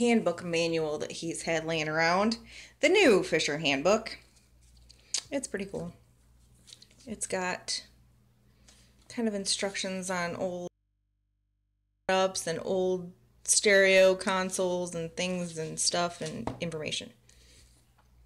handbook manual that he's had laying around, the new Fisher handbook. It's pretty cool. It's got kind of instructions on old setups and old stereo consoles and things and stuff and information.